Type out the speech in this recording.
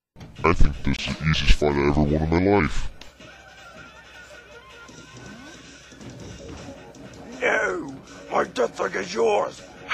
I think this was the easiest fight I ever won in my life. No! My deathlock is yours!